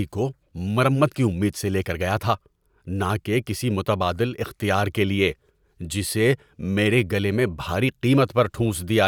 کو مرمت کی امید سے لے کر گیا تھا، نہ کہ کسی متبادل اختیار کے لیے، جسے میرے گلے میں بھاری قیمت پر ٹھونس دیا